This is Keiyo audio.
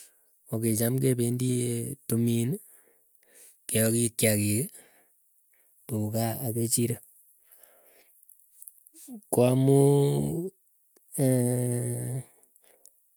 kokicham kependi tumini, keagi kiagigi tuga ak kechirek, kwamuu ee,